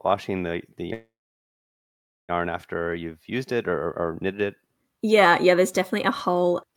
washing the, the yarn after you've used it or, or knitted it? Yeah, yeah, there's definitely a whole